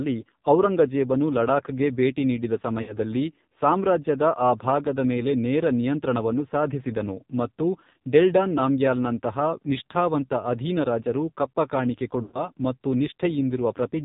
ಔರಂಗಜೇಬನು ಲಡಾಖ್ಗೆ ಭೇಟಿ ನೀಡಿದ ಸಮಯದಲ್ಲಿ, ಸಾಮ್ರಾಜ್ಯದ ಆ ಭಾಗದ ಮೇಲೆ ನೇರ ನಿಯಂತ್ರಣವನ್ನು ಸಾಧಿಸಿದನು ಮತ್ತು ಡೆಲ್ಡಾನ್ ನಾಮ್ಗ್ಯಾಲ್ನಂತಹ ನಿಷ್ಠಾವಂತ ಅಧೀನರಾಜರು ಕಪ್ಪಕಾಣಿಕೆ ಕೊಡುವ ಮತ್ತು ನಿಷ್ಠೆಯಿಂದಿರುವ ಪ್ರತಿಜ್ಞೆ